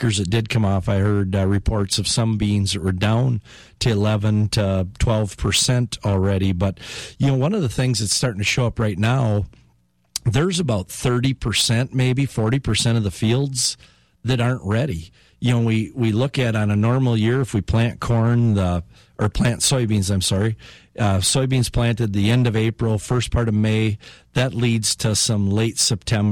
that did come off. I heard uh, reports of some beans that were down to 11 to 12% already. But, you know, one of the things that's starting to show up right now, there's about 30%, maybe 40% of the fields that aren't ready you know, we, we look at on a normal year, if we plant corn, the, or plant soybeans, I'm sorry, uh, soybeans planted the end of April, first part of May, that leads to some late September,